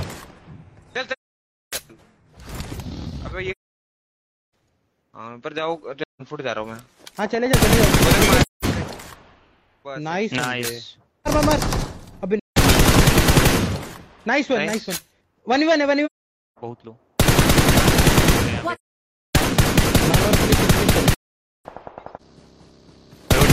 चल अबे ये हां पर जाओ ऑन फुट जा रहा हूं मैं हां चले जा चले जा नाइस नाइस मर अबे nice one nice one one one है वन वन बहुत लो वॉच रोड